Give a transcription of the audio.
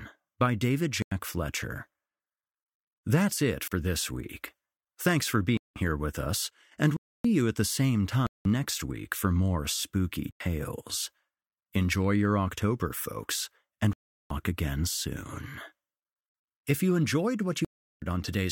by David Jack Fletcher. That's it for this week. Thanks for being here with us, and see you at the same time next week for more spooky tales. Enjoy your October, folks, and talk again soon. If you enjoyed what you've on today's